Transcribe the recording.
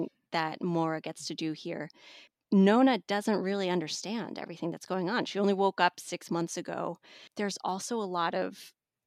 that Moira gets to do here Nona doesn't really understand everything that's going on. She only woke up six months ago. There's also a lot of